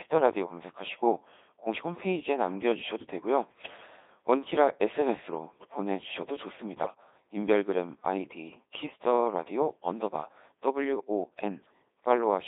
키스터 라디오 검색하시고 공식 홈페이지에 남겨주셔도 되고요. 원키라 SNS로 보내주셔도 좋습니다. 인별그램 아이디 키스터 라디오 언더바 WON 팔로우하시고